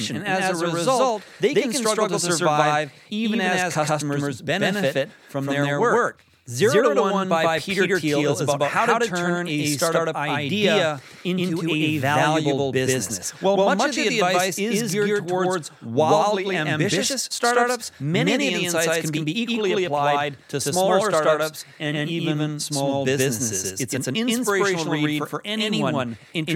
And as a result, they can struggle to survive even as customers benefit from their work. Zero to One by Peter Thiel is about how to turn a startup idea into a valuable business. While much of the advice is geared towards wildly ambitious startups, many of the insights can be equally applied to smaller startups and even small businesses. It's an inspirational read for anyone